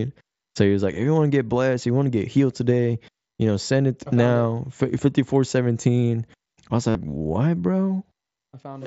So he was like, if you want to get blessed, you want to get healed today, you know, send it now. It. Fifty four seventeen. I was like, what, bro? I found